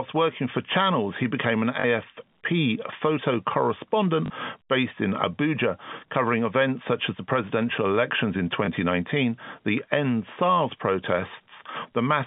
Whilst working for Channels, he became an AF P photo correspondent based in Abuja, covering events such as the presidential elections in 2019, the End SARS protests, the mass